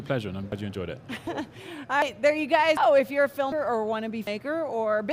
pleasure, and I'm glad you enjoyed it. right, there you guys go. If you're a filmmaker or want to be filmmaker or big